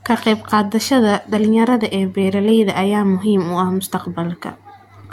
Ka qaybqaadashada dhalinyarada ee beeralayda ayaa muhiim u ah mustaqbalka.